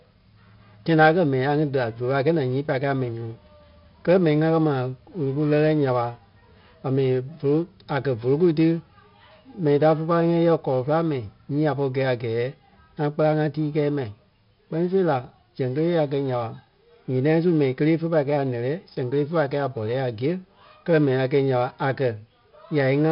tãi ta a kɛ̀ mɛni ŋí da fe pai kɛ̂i naa nyii pai kɛ̂i a mɛni nyɔmɔɔ. Kɛlɛ mɛni ŋai kɛ̀ ma ɣele kuu lɛ́lɛ nya ɓa a mi vólo a kɛ̀ voloku ti mɛni ta fe pai ŋɛ́i yɛ kɔlɔ féla mɛni nyii a pɔri gɛ̂i a gɛɛ ŋá kpala ŋá tii kɛɛ ma. Kpɛ́ni fêi la zɛŋ kélee ya gɛ̂i nya ɓa ŋeniɛi su mɛni kélee fé pai kɛ̂i a ǹɛ́lɛɛ sɛŋ kélee fe pai kɛ̂i a bɔriɛɛ a gîe kɛlɛ mɛni a kɛ̂i nya ɓa a kɛ̀ ya íŋaa